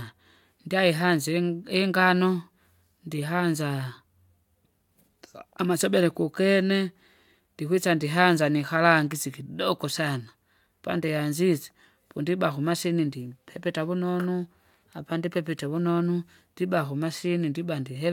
ndyaihanza ing- ingano, ndihanza, amasebele kukene ndikwisa ndihanza niharangise ikidoko sana, apandianzize pundiba kumashine ndipepeta vunonu, apandipepite vunonu ndiba kumashine ndiba